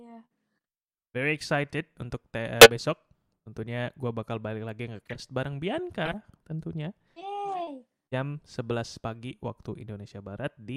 Iya. Very excited untuk uh, besok. Tentunya gua bakal balik lagi ngecast bareng Bianca tentunya jam 11 pagi waktu Indonesia Barat di